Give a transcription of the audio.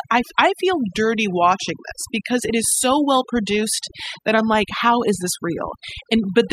I I feel dirty watching this because it is so well produced that I'm like, how is this real? And but